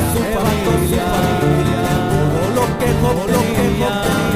arrebató su familia, todo lo que Job